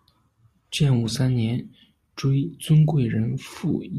建武三年，追尊贵人父